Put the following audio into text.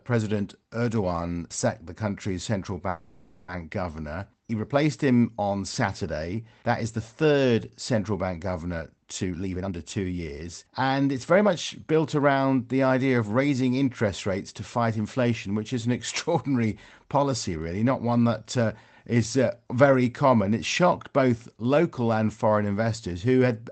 President Erdogan sacked the country's central bank governor. He replaced him on Saturday. That is the third central bank governor to leave in under two years. And it's very much built around the idea of raising interest rates to fight inflation, which is an extraordinary policy, really, not one that uh, is uh, very common. It shocked both local and foreign investors who had